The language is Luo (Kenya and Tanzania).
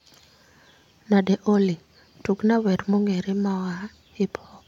Nade Olly? Tugna wer mong'ere mae hip hop